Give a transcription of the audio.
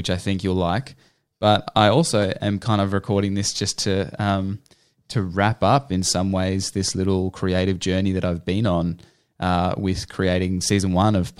which I think you'll like. But I also am kind of recording this just to um, to wrap up in some ways this little creative journey that I've been on uh, with creating season one of